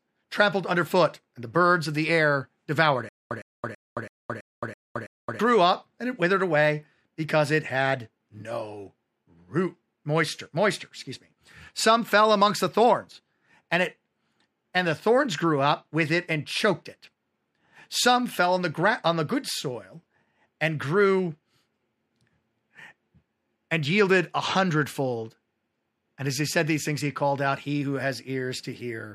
trampled underfoot, and the birds of the air devoured it grew up and it withered away because it had no root moisture, moisture, excuse me. Some fell amongst the thorns, and it and the thorns grew up with it and choked it. Some fell on the gra- on the good soil and grew and yielded a hundredfold. And as he said these things, he called out, He who has ears to hear,